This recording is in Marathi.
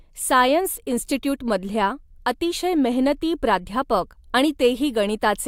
सायन्स इन्स्टिट्युटमधल्या अतिशय मेहनती प्राध्यापक आणि तेही गणिताचे,